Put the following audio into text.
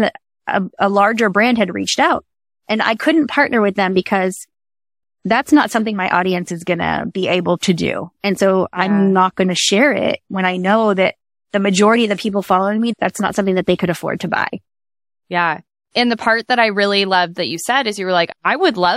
that a, a larger brand had reached out and I couldn't partner with them because that's not something my audience is going to be able to do. And so yeah. I'm not going to share it when I know that the majority of the people following me, that's not something that they could afford to buy. Yeah. And the part that I really loved that you said is you were like, I would love